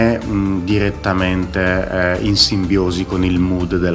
è mh, direttamente eh, in simbiosi con il mood della